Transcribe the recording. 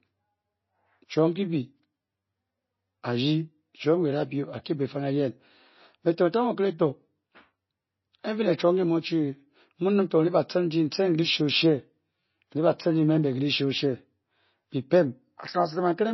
chom ke bi ade chom nda bu a keep kepang me ya e tor time onele tor a kele chom utie h-fo chi tan tor inle ba ten ji mbe mbe le oshie ke kele